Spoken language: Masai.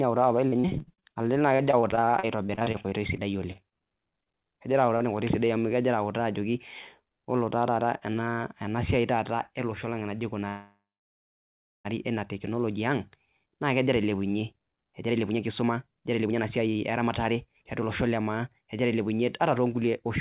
autaa papai lenye elelek nai ejo ejira autaa te nkoitoi sidai oleng'. Ejira autaa te nkoitoi sidai amu ejira autaa ajoki yiolo taa taata ena ena siai taata ele osho lang' enajira aikunari enaa teknology aang' naa kejira ailepunye ejira ailepunye enkisuma, ejira ailepunye ena siai eramatare tiatua olosho le maa, ejira ailepunye ata too nkulie